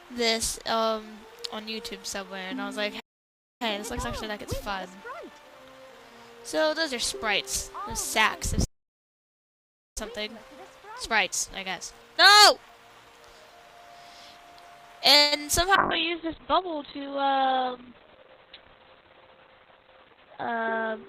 this um, on YouTube somewhere, and I was like, hey, this looks actually like it's fun. So those are sprites, those oh, sacks or something. Sprites, I guess. No. And somehow we use this bubble to um. Uh,